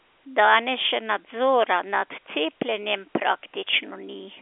Danes še nadzora nad cepljenjem praktično ni!